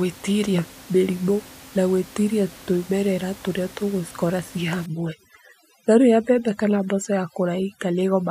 gwĩtiria mĩrimũ na gwĩtiria tũĩmerera tũrĩa tũgũcikora cĩhamwe .Norĩrĩa mbembe na mboco yakũra ĩ hamwe nĩgomagĩrwo